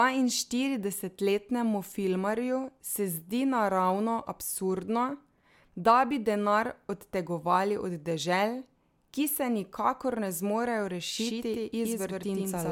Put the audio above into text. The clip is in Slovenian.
Dvainštiridesetletnemu filmarju se zdi naravno absurdno, da bi denar odtegovali od dežel, ki se nikakor ne zmorejo rešiti iz vrtinca